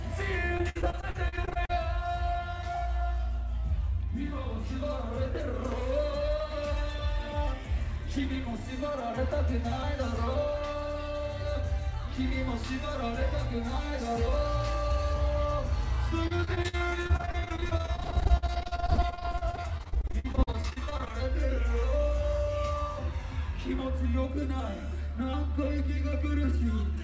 にさせてくれよ今も縛られてるの君も縛られたくないだろう君も縛られたくないだろうすぐ自由になれるよ今も縛られてるよ気持ちよくないなんか息が苦し